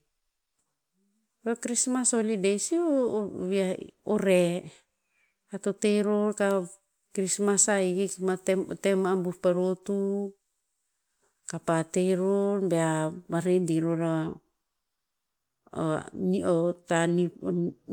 Ve o krismas holiday si o, vi'ah, o re. Ear to te ror ka krimas ahik ma tem- tem abuh pa rotu. Kapa te ror, bea varedi ror a,